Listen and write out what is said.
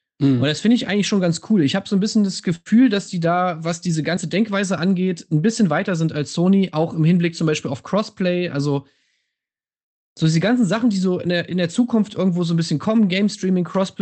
Mhm. Und das finde ich eigentlich schon ganz cool. Ich habe so ein bisschen das Gefühl, dass die da, was diese ganze Denkweise angeht, ein bisschen weiter sind als Sony, auch im Hinblick zum Beispiel auf Crossplay. Also so diese ganzen Sachen, die so in der, in der Zukunft irgendwo so ein bisschen kommen, Game Streaming, Crossplay